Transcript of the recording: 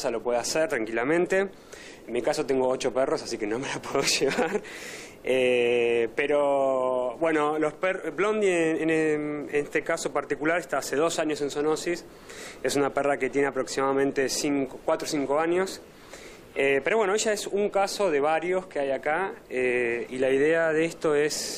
lo puede hacer tranquilamente. En mi caso tengo ocho perros, así que no me la puedo llevar. Eh, pero bueno, los Blondie en, este caso particular está hace dos años en zoonosis. Es una perra que tiene aproximadamente cuatro o cinco años. Eh, pero bueno, ella es un caso de varios que hay acá eh, y la idea de esto es